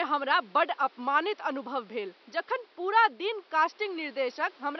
हमरा बड्ड अपमानित अनुभव भेल जखन पूरा दिन कास्टिंग निर्देशक हमरा